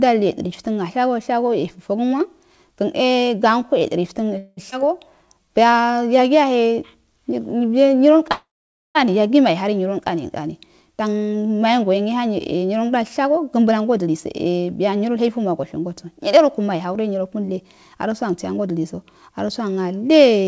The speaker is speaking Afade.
yedora ftan a shago shags efu ifagama gan e gonko e yeda raftan ashagoko buya yagə rəftan ashago buya yagi yahe en nnyronkoomi yagima yahara ngurai nkami nkami dan majen gon yehanyo e nyirong donushago gan blango dilibo e buya nyuhafu ma soshisoso nyilerokun ma jehaure nyiroke nlle arusu omso godiliso arusuan all nyillero